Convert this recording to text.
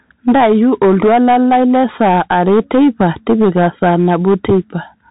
ntayu oltuala lai lesaa are teipa tipika saa nabo teipa